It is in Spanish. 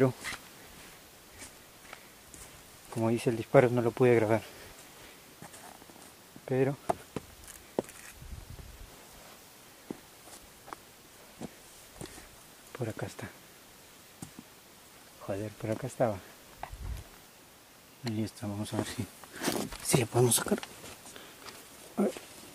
como dice el disparo no lo pude grabar. Pero por acá está. Joder, por acá estaba. Ahí está, vamos a ver si, si podemos sacar.